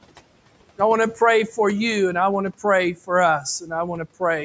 I want to pray for you, and I want to pray for us, and I want to pray